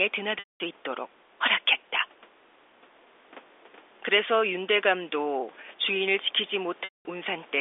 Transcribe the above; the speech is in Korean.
드나들 수 있도록 허락했다. 그래서 윤대감도 주인을 지키지 못한 운산댁을